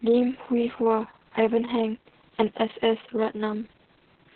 Lim Hwee Hua Ivan Heng and S S Ratnam